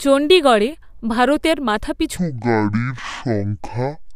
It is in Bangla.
চণ্ডীগড়ে ভারতের মাথাপিছু গাড়ির সংখ্যা